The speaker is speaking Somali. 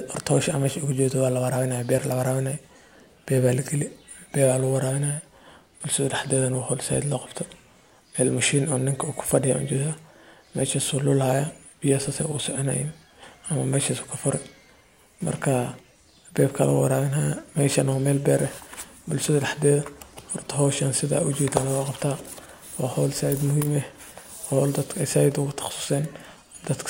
horta hawshan meeshaan aad uga jeedo waa beer la waraabinayo. Pipe baa la geliyey oo pipe ayaa lagu waraabinayaa. Bulshada dhexdeedana waa hawl si weyn loogu qabto. Meel machine uu ninka ku fadhiyo ayaan u jeedaa meeshaas oo loo lacayo biyaha, meeshaas ayey ka soconayaan ama meeshaas ka furan. Marka beerta ayaa lagu waraabinayaa. Meeshaan waa meel beer ah. Bulshada dhexdeeda horta hawshan sidaan u jeedaa ayaa loo qabtaa. Waa hawl si weyn muhiim ugu ah oo in dadka si weyn ugu taqasustaan, oo dadku